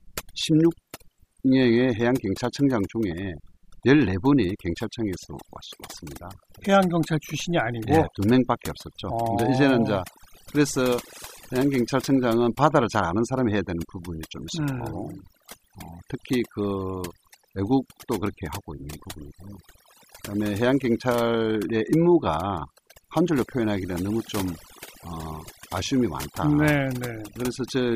16명의 해양 경찰청장 중에 14분이 경찰청에서 왔, 습니다 해양 경찰 출신이 아니고 예, 두 명밖에 없었죠. 어. 이제 이제는 이제 그래서 해양 경찰청장은 바다를 잘 아는 사람이 해야 되는 부분이 좀 있었고 음. 어, 특히 그 외국도 그렇게 하고 있는 부분이고요. 그다음에 해양 경찰의 임무가 한 줄로 표현하기는 너무 좀 어, 아쉬움이 많다. 네네. 네. 그래서 제